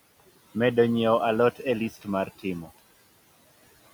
medo nyiewo a lot e list mar timo